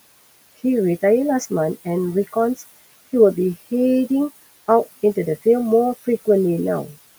he retired last month and reckons he will be heading out into the field more frequently now